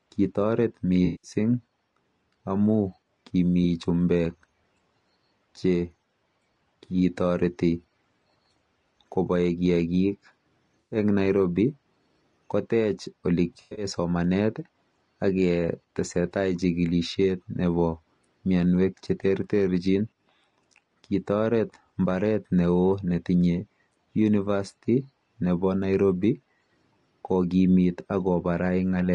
kitoret missing amun kimii chumbek che kitoreti kobore kiagik en Nairobi kotech ole kiyoen somanet ii ak tesetai nyigilishet nebo mionwek che terterjin. Kitoret mbaret ne oo netinye univasitii nebo Nairobi kokimit ak kobarait